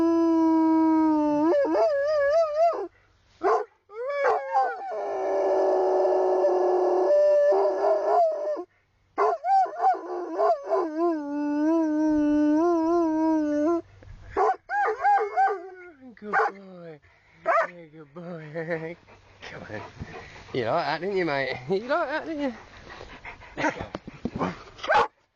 good boy. Yeah, good boy. Come on. You like that, didn't you, mate? You like that, didn't you? Let's go.